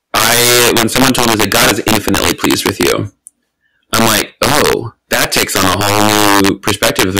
I when someone told me like God is infinitely pleased with you. I'm like, "Oh, that takes on a whole new perspective